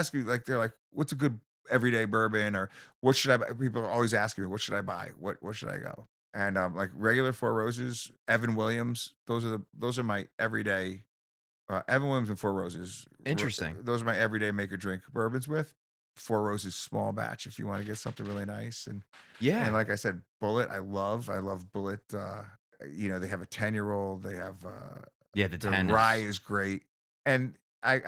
ask me, like, they're like, what's a good everyday bourbon or what should I buy? People are always asking me, what should I buy? What, what should I go? And um, like regular Four Roses, Evan Williams, those are the, those are my everyday, uh, Evan Williams and Four Roses. Interesting. Those are my everyday make or drink bourbons with. Four Roses small batch if you want to get something really nice. And yeah. And like I said, Bulleit, I love. I love Bulleit. Uh, you know, they have a 10 year old, they have uh yeah, the, the rye is great. And I,